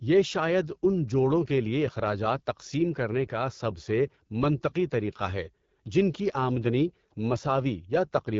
یہ شاید ان جوڑوں کے لیے اخراجات تقسیم کرنے کا سب سے منطقی طریقہ ہے جن کی آمدنی مساوی یا تقریباً